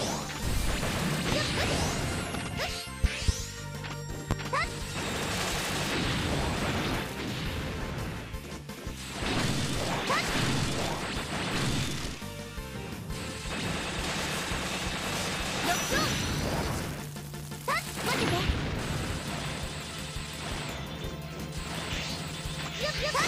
Ugh!